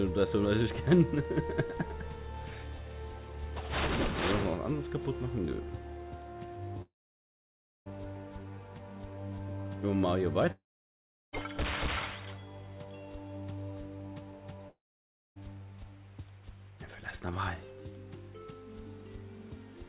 nur das, was ich kenne. Sollen wir noch anderes kaputt machen? Nö. wir mal hier weiter. verlassen verlassener Wald.